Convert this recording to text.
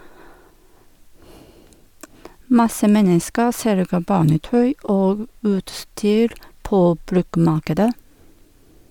Masse mennesker selger barnetøy og - utstyr på bruktmarkedet.